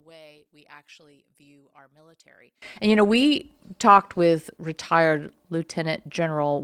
way we actually view our military. And, you know, we talked with retired Lieutenant General